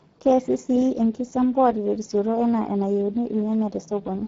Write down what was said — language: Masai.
Keesi sii enkisampuare terisioroto enaa enayioni irnyanya te sokoni.